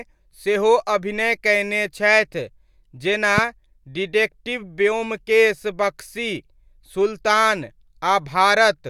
सेहो अभिनय कयने छथि, जेना डिटेक्टिव ब्योमकेश बख्शी, सुल्तान, आ भारत।